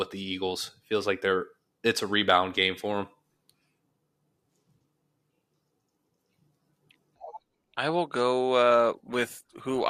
with the Eagles. It feels like they're it's a rebound game for them. I will go uh, with who